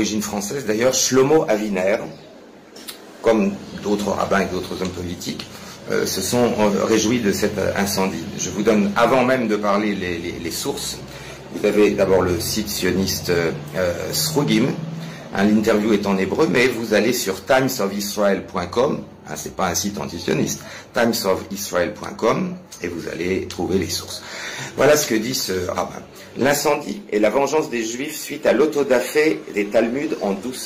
d'origine française, d'ailleurs, Shlomo Aviner, comme d'autres rabbins et d'autres hommes politiques, euh, se sont euh, réjouis de cet incendie. Je vous donne, avant même de parler les, sources, vous avez d'abord le site sioniste euh, L'interview est en hébreu, mais vous allez sur timesofisrael.com, ce ah, c'est pas un site antisioniste, timesofisrael.com, et vous allez trouver les sources. Voilà ce que dit ce rabbin. L'incendie et la vengeance des Juifs suite à l'autodafé des Talmuds en